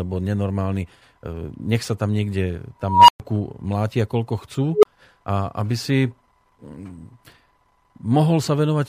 lebo nenormálni e, nech sa tam niekde boku mlátia koľko chcú a aby si mm, mohol sa venovať